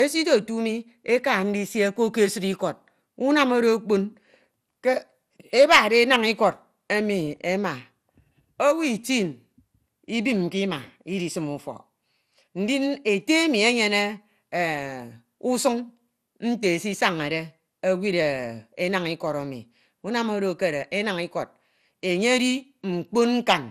Esitetu mi eka ndisie ko ke esid ikọd unam oro okpon, ke ebakde enan ikọd emi ema, owu itin ibimke ima idisim ufọk, udin ete mi enyene usun nte esisañade ewid enan emi unan oro ekere enan ikod, enye edi mkpon nkan unan. Itie emi nkekudde unum ikod emi edi mi ke itọ ke ito owu emi ekewidde e ekewia e ke aki ikọd emi ekaudde aki ikọd edenndu, aki ikọd oro ekere edenndu, mi emi nkekudde